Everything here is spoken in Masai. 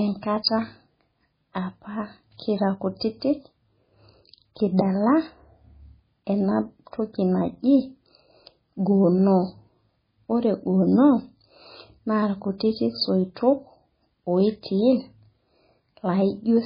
enkata apa kira kutitik kidala ena toki naji goono, Ore goono naa irkutitik soitok loitil laijo